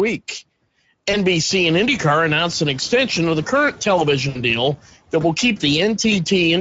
week. NBC and IndyCar announced an extension of the current television deal that will keep the NTT